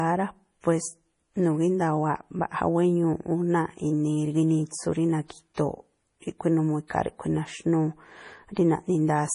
rá, pues nu̱gínda̱wa̱aꞌ mbaꞌja wéñuuꞌ ú náa̱ꞌ inii ginitsu rí nagi̱do̱o̱ꞌ ríꞌkhui̱. Numuu ikhaa ríꞌkhui̱ naxnúú rí naꞌni ndasko̱ꞌ,